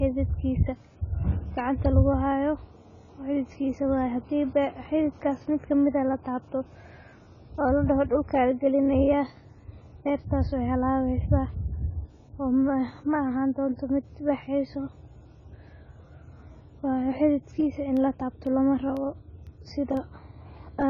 xididkiisa, hadiiba xididkaas mid kamid ah lataabto, oo ladoho dulka lagalinaaya beertaas weey halaabeysa, oo maahaan doonto mid baxeyso, waayo xididkiisa in lataabto lama ogolo, sida aan